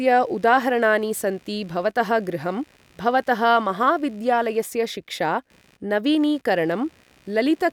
उदाहरणानि सन्ति भवतः गृहं, भवतः महाविद्यालयस्य शिक्षा, नवीनीकरणं, ललितकला